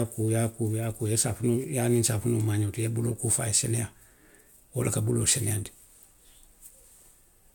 a kuu, i ye a kuu, i ye a kuu. i ye saafinoo, i ye a niŋ saafinoo maa ňonti, i ye i buloo kuu fo a ye seneyaa. Wo le ka buloo seneyaandi.